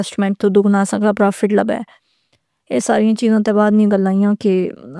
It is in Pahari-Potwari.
انویسٹمنٹ تو دوگنا آساں کی پروفٹ لبے۔ اے ساریاں چیزاں تہ بعد نیاں گلائیاں کہ